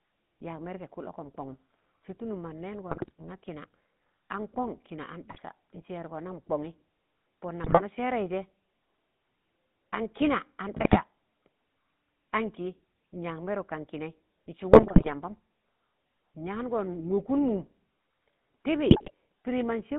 yaag mẹrgẹ kụlọkọm kọṇụm, sẹ tụlụm mam nẹẹngọn nga kịna an kọn, kịna an dasa n'sẹẹrgọ nam kọṇị pọn nam mana sẹẹrẹị jẹ an kịna an dasa ankị nyaag mẹrụg kan kịnẹị n'sụgụngọn yambam, nyaan gọn n'wọkụm mụụm. Tịbị pịdịm mọn